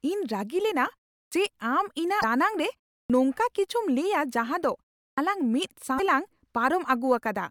ᱤᱧ ᱨᱟᱹᱜᱤ ᱞᱮᱱᱟ ᱡᱮ ᱟᱢ ᱤᱧᱟᱹᱜ ᱫᱟᱱᱟᱝ ᱨᱮ ᱱᱚᱝᱟ ᱠᱤᱪᱷᱩᱢ ᱞᱟᱹᱭᱟ ᱡᱟᱦᱟᱸ ᱫᱚ ᱟᱞᱟᱝ ᱢᱤᱫ ᱥᱟᱶᱛᱮ ᱞᱟᱝ ᱯᱟᱨᱚᱢ ᱟᱹᱜᱩ ᱟᱠᱟᱫᱟ ᱾